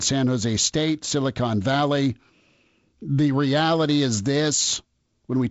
San Jose State, Silicon Valley. The reality is this when we